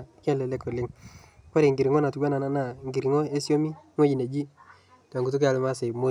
kelelek oleng'. Ore enkiring'o natiu anaa ena naa nkiring'o e suami wuei neji tenkutuk olmasai